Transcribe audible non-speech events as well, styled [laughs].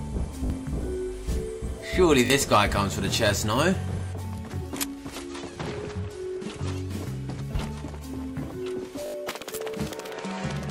[laughs] Surely this guy comes for the chest, no?